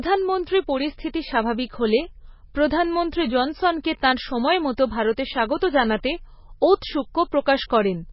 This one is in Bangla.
প্রধানমন্ত্রী পরিস্থিতি স্বাভাবিক হলে প্রধানমন্ত্রী জনসনকে তাঁর সময় মতো ভারতে স্বাগত জানাতে ঔত্সুক্য প্রকাশ করেন।